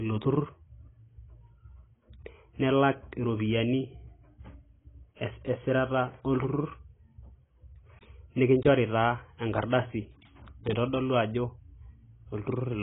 ilo turur, nilak iropiyiani esirata olturur , ninchori taa enkardasi naitodolu ajo olturur